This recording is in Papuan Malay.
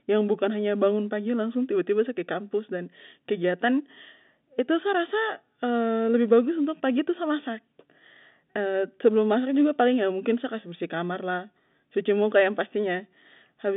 yang bukan hanya bangun pagi langsung tiba tiba sa ke kampus dan kegiatan itu sa rasa lebih bagus pagi tuh sa masak sebelum paling sa kas bersih kamarlah cuci muka yang pastinya habis